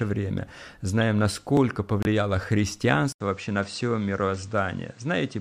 время, знаем, насколько повлияло христианство вообще на все мироздание. Знаете,